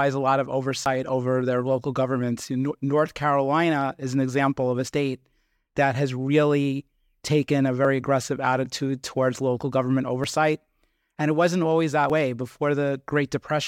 a lot of oversight over their local governments. In North Carolina is an example of a state that has really taken a very aggressive attitude towards local government oversight. And it wasn't always that way. Before the Great Depression,